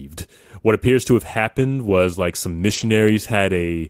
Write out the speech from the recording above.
What appears to have happened was like some missionaries had a